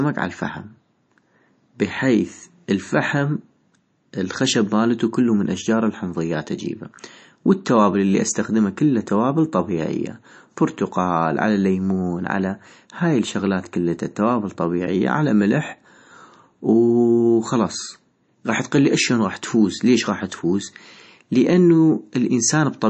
سمك عالفحم - بحيث الفحم الخشب مالو كلو من اشجار الحمضيات اجيبا، والتوابل الي استخدما كلا توابل طبيعية، برتقال على ليمون على ، هاي الشغلات كلتا توابل طبيعية على ملح ، ووو خلص، غاح تقلي اشون غاح تفوز ؟ ليش غاح تفوز؟ - لانو الانسان بطبيعة